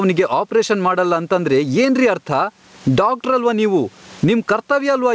ನೀವವ್ನಿಗೆ operation ಮಾಡಲ್ಲ ಅಂತಂದ್ರೆ ಏನ್ರಿ ಅರ್ಥ? ಡಾಕ್ಟ್ರಲ್ವಾ ನೀವು? ನಿಮ್ ಕರ್ತವ್ಯ ಅಲ್ವಾ